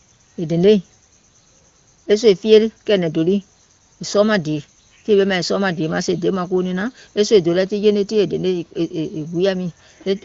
mìŋ dèneìŋ, e sòi fiye lii e kɛ̀ɛ̀nɛ̀ŋ dò lii sɔɔ maŋ dèè tiŋ è ɓemȧŋ sɔɔ maŋ dèè maŋ, sèè deè wi mȧŋ kuwo ninaŋ, e sòì dò lɛ tiŋ è ɓemȧŋ sɔɔ maŋ